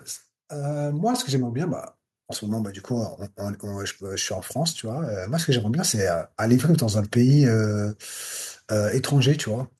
place. Euh, moi, ce que j'aimerais bien, bah, en ce moment, bah, du coup, on- on- on- je, je suis en France, tu vois. Euh, moi, ce que j'aimerais bien, c'est euh, aller vivre dans un pays euh, euh, étranger, tu vois,